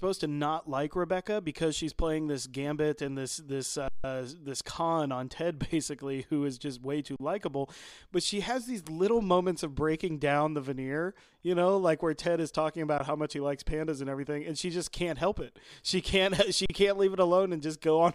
supposed to not like Rebecca because she's playing this gambit and this this uh, this con on Ted basically, who is just way too likable. But she has these little moments of breaking down the veneer, you know, like where Ted is talking about how much he likes pandas and everything, and she just can't help it. She can't she can't leave it alone and just go on